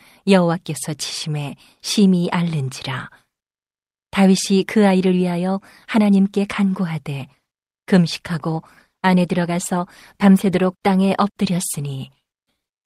여호와께서 치심에 심히 알는지라 다윗이 그 아이를 위하여 하나님께 간구하되 금식하고 안에 들어가서 밤새도록 땅에 엎드렸으니